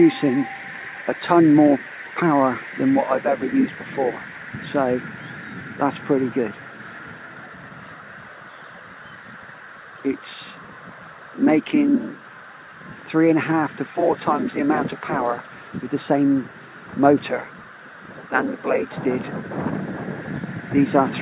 producing a ton more power than what I've ever used before. So that's pretty good. It's making three and a half to four times the amount of power with the same motor than the blades did. These are